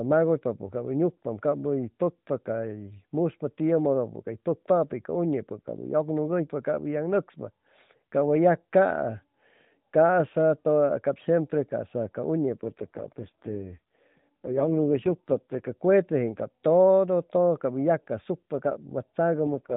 magʉypapʉ cap hʉy pʉcpa cay muspapʉ tiʉmʉdʉ hʉy pʉcpapʉ y ca uñepʉ cap hʉy ʉgnugʉypa cap hʉy yagnʉcspa cap way yacaa caasa toda cap shempre caasa ca uñepʉtʉgay cap este hʉy ʉgnugʉysucpa pe ca cuete jeen cap todo todo cap hʉy yacasucpa cap wa chagʉmʉ ca